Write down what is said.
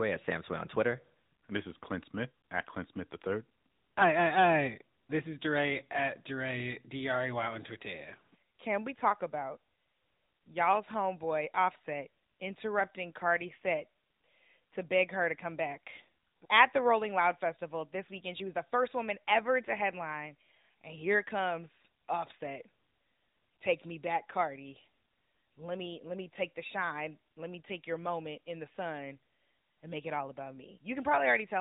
at Sam Sway on Twitter. And this is Clint Smith at Clint Smith the Third. Hi, hi, aye. This is DeRay at DeRay, D R A Y on Twitter. Can we talk about y'all's homeboy Offset interrupting Cardi set to beg her to come back? At the Rolling Loud Festival this weekend, she was the first woman ever to headline. And here comes Offset take me back, Cardi. Let me let me take the shine. Let me take your moment in the sun and make it all about me. You can probably already tell